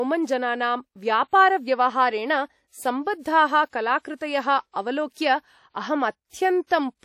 रोमन्जनानां व्यापारव्यवहारेण सम्बद्धाः कलाकृतयः अवलोक्य अहम् अत्यन्तं